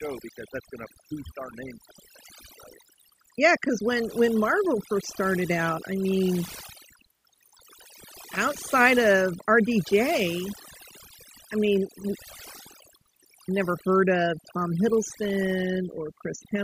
show because that's going to boost our name kind of thing so yeah because when when marvel first started out i mean outside of rdj i mean we never heard of tom hiddleston or chris